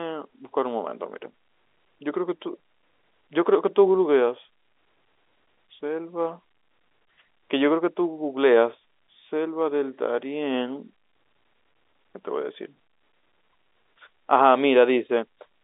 buscar un momento, mira. Yo creo que tú, yo creo que tú googleas selva, que yo creo que tú googleas selva del Darién, ¿qué te voy a decir? Ajá, mira, dice,